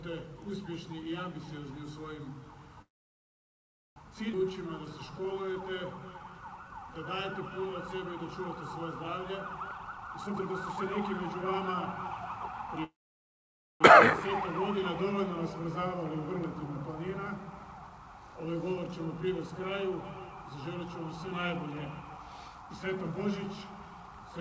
uspješni i ambiciozni u svojim ciljevima postignućima, da se školujete, da dajete puno od sebe i da čuvate svoje zdravlje. I s obzirom da su se neki među vama prije 10 godina dovoljno razmrzavali u vrletima planina, ovaj govor ćemo privest kraju. Zaželit ću vam sve najbolje i sretan Božić,